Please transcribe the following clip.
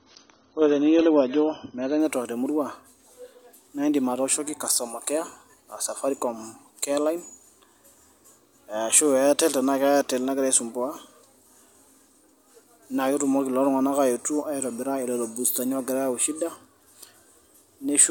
Ore teniyiolou ajo meetae netwak temurua naa idim atowoshoki customer care aa safaricom care line aashu Airtel tenaa keairtel nagira aisumbua naa ketumoki lelo Tung'anak aayetu aitobira lelo bustani tenaa ninche aau shida neshuku